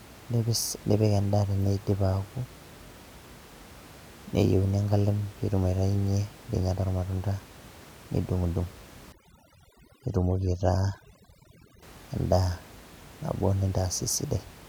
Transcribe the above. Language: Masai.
nipising nipiki endaa tenidip aoku, neyeuni enkalem piitum aitayunye nkinyat ormatunda nidung'dung' nitumoki aitaa endaa nabo nintas esidai.